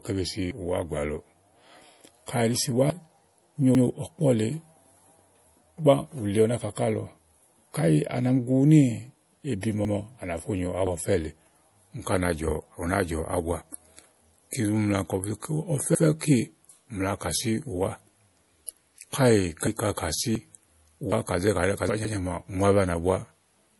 be si ùwà gbàa lɔ. Kàyi éɖe si ùwà ùni nyo ɔ̀kpɔ lèe, gbà ù lìi ɔwɛ nàka kà lɔ. Kàé à nà mi gu néèbi maɖu ànà fò nyo àbua ɛfɛ̀ lée ùni ka na Jɔ àbua kìni sù ùni mla kɔbu zé ke ɔfɛ́. Ɔfɛ̀kìè ùmla kàsi ùwà kàèe ka kà si ùwà kà fà nyàmà ùŋò baba nàbua